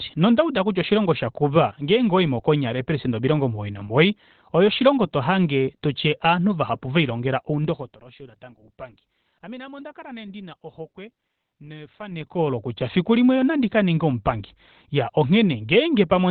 nonda uda kutya oshilongo sha cuba, ngeenge owaimo konyala eepelecenter omilongo omugoyi nomugoyi osho oshilongo tohange tutye ovanhu vahapu velilongela oudokotola oshoyo natango oupangi. Ame naame onda kala nee ndina ohokwe nefaneko olo kutya fikulimwe nandi kaninge omupangi. Iyaa onghene nee ngeenge pamwe